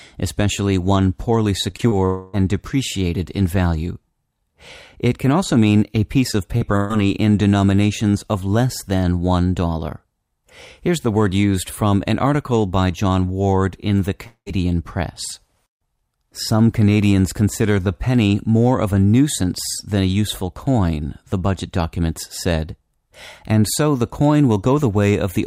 especially one poorly secured and depreciated in value. It can also mean a piece of paper money in denominations of less than one dollar. Here's the word used from an article by John Ward in the Canadian Press. Some Canadians consider the penny more of a nuisance than a useful coin, the budget documents said and so the coin will go the way of the